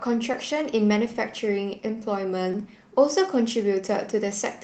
contraction in manufacturing employment also contributed to the sector's